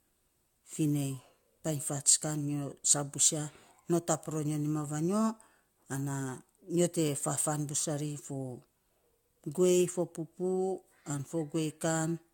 fi nei painy fats kan nyo sa bus ya nom tap rou ya nima vanyo ana nyo te fafaan bus rari fo guei, fo pupu an fo guei kan